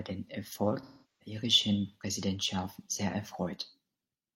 den Erfolg irischen Präsidentschaft sehr erfreut.